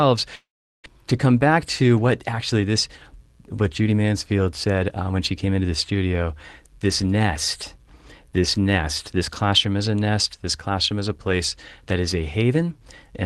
selves, to come back to what actually this, what Judy Mansfield said uh, when she came into the studio, this nest this nest. This classroom is a nest. This classroom is a place that is a haven